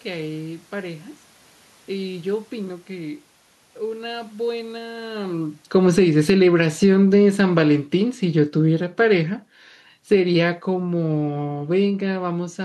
que hay parejas y yo opino que una buena, mm, ¿cómo se dice?, celebración de San Valentín, si yo tuviera pareja, sería como, venga, vamos